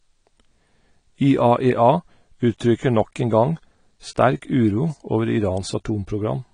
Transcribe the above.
IAEA uttrykker nok en gang sterk uro over Irans atomprogram.